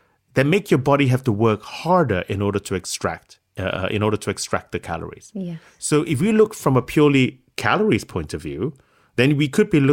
that make your body have to work harder in order to extract uh, in order to extract the calories. Yeah. So if we look from a purely calories point of view, then we could be